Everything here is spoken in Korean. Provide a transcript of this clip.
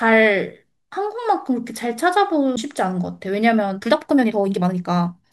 잘 한국만큼 그렇게 잘 찾아보긴 쉽지 않은 것 같아. 왜냐면 불닭볶음면이 더 인기 많으니까